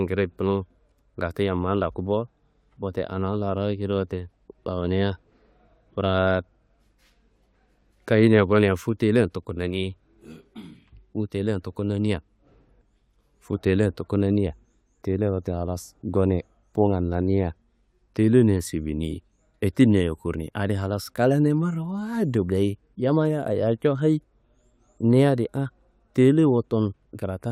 kiri kunun gaatu yammando bo. Wote ana larro akediro wote awonia braat kayiyeniya konia fuwu telean tuku nanni. Fuwu telean tuku nannia, fuwu telean tuku nannia telea wote halas gonia fuwungan nannia, telenia suveni etidnia kurni. Adi halas klania marawaado gayi, yammayiye ayaco hayi ni adi a tele wutun krata